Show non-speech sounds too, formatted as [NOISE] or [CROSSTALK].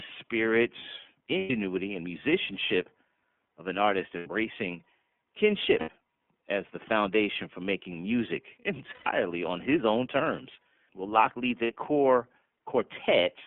spirit, ingenuity, and musicianship of an artist embracing kinship as the foundation for making music [LAUGHS] entirely on his own terms. Well, Locke leads a core quartet